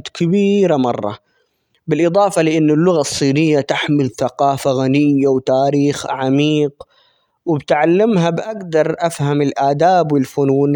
كبيرة مرة، بالإضافة لإنه اللغة الصينية تحمل ثقافة غنية ،وتاريخ عميق، وبتعلمها بأقدر أفهم الآداب ،والفنون